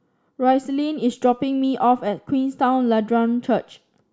Roselyn is dropping me off at Queenstown Lutheran Church